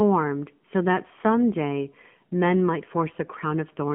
formed so that some day men might force a crown of thorns